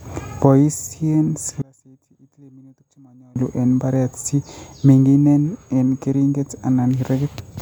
Boisye slasait ye itile minutik che manyolu eng' mbarek ce ming'inen eng' keringet anan rekit